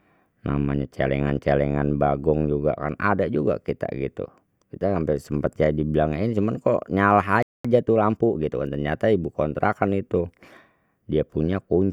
namanya celengan celengan bagong juga kan ada kita gitu kita ampe sempet ya dibilangnya ini cuman kok nyalah aja tu lampu gitu kan, ternayata ibu kontrakan itu dia punya kunci